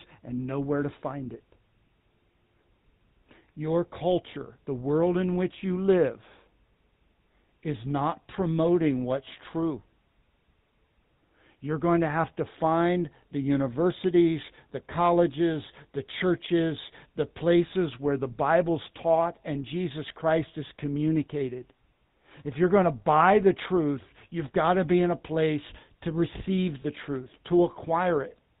and know where to find it. Your culture, the world in which you live, is not promoting what's true. You're going to have to find the universities, the colleges, the churches, the places where the Bible's taught and Jesus Christ is communicated. If you're going to buy the truth, you've got to be in a place to receive the truth, to acquire it,